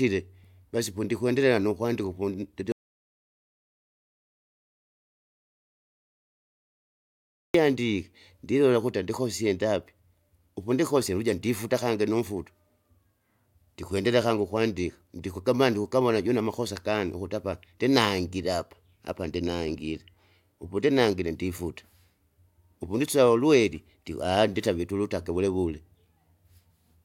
basi pondikwendelela nukwandika ukundi dedekusova ndyandike ndilola akuta ndikosie ndapi, upundikosie luja ndifuta kangi numfuto, ndikwendelea kangi ukwandika, ndikukamanda ukavona june amakosa kangi ukuti apa ndinangile apa, apa ndinangire. Upundinangire ndifuta, upu ndisawa ulweri ndi nditave itulutake vulevule.